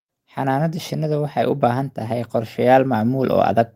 Xannaanada shinnidu waxay u baahan tahay qorshayaal maamul oo adag.